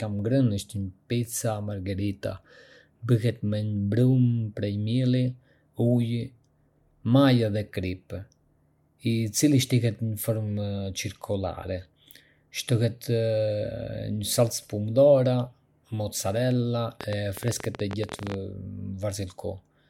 kam ngrënë ishte një pizza margherita. Bëhet me një brumë prej mielli, uji, maja dhe kripë, i cili shtrihet në një formë circolare. Shtohet një salcë pumdora, mozzarella e freskët dhe gjethe varziliku,